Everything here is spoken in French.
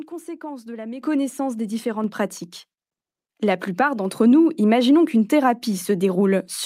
conséquence de la méconnaissance des différentes pratiques. La plupart d'entre nous imaginons qu'une thérapie se déroule sur